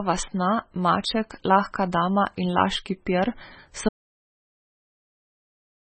sna, Maček, Lahka dama in Laški pir so pričakovanju.